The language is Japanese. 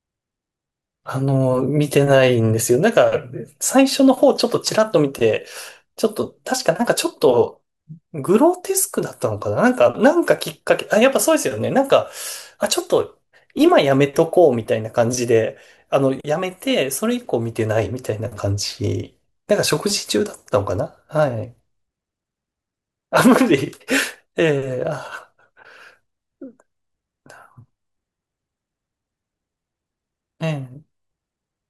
あの、見てないんですよ。なんか、最初の方ちょっとちらっと見て、ちょっと、確かなんかちょっと、グロテスクだったのかななんか、なんかきっかけ、あ、やっぱそうですよね。なんか、あ、ちょっと、今やめとこうみたいな感じで、あの、やめて、それ以降見てないみたいな感じ。なんか食事中だったのかなはい。あ、無理。ええあ、ええ